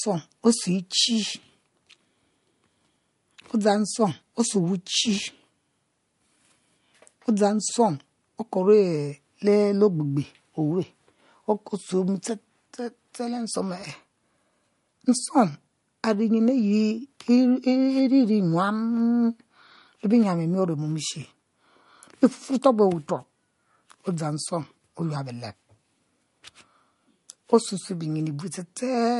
nsuom osue e;chi odzang nsuom osue wuchi odzang nsuom okori le ogbebe oweh osue sue wo ste ste ste le nsuom e;e nsuom ari nyin ayi eri ri nyuam abi nyiam e'mior e'mon e'she e'fufu rtuobe weh tuob odzang nsuom oyuab beleb osu sue biyin e;bue ste ste